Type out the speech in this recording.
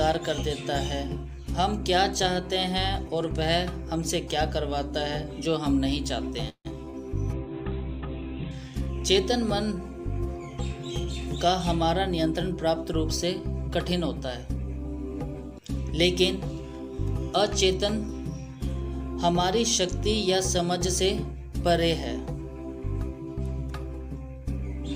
कर देता है हम क्या चाहते हैं और वह हमसे क्या करवाता है जो हम नहीं चाहते हैं चेतन मन का हमारा नियंत्रण प्राप्त रूप से कठिन होता है लेकिन अचेतन हमारी शक्ति या समझ से परे है